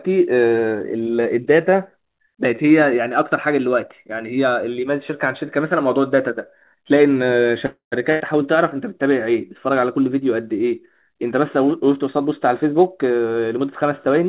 آه، ال- الداتا بقت هي يعني اكتر حاجه دلوقتي يعني هي اللي يميز شركه عن شركه مثلا موضوع الداتا ده تلاقي ان شركات تحاول تعرف انت بتتابع ايه تتفرج على كل فيديو قد ايه انت بس لو وقفت قصاد بوست على الفيسبوك آه، لمده خمس ثواني